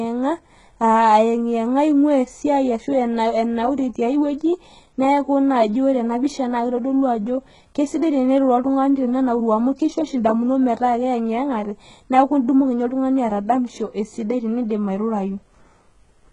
ayeng'iyeng'a, ayenginyeng'a ing'ua esiai ashu enaure tiae wueji neeku kitodolu ore ena pisha naa kitodolu ajo kisidai teniruara oltungani tenenauru amu kisho oshi idamunot metaa eyeng'iyeng'ate neeku itumoki oltungani atadamisho esidai tenidip airurayu.